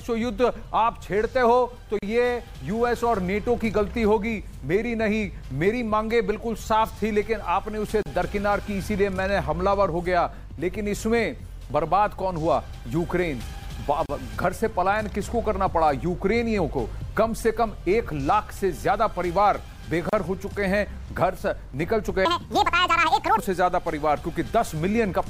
विश्व युद्ध आप छेड़ते हो तो ये यूएस और नेटो की गलती होगी मेरी नहीं मेरी मांगे बिल्कुल साफ थी लेकिन आपने उसे दरकिनार की इसीलिए मैंने हमलावर हो गया लेकिन इसमें बर्बाद कौन हुआ यूक्रेन घर से पलायन किसको करना पड़ा यूक्रेनियों को कम से कम एक लाख से ज्यादा परिवार बेघर हो चुके हैं घर से निकल चुके हैं ये बताया जा रहा है एक करोड़ से ज़्यादा परिवार क्योंकि 10 मिलियन का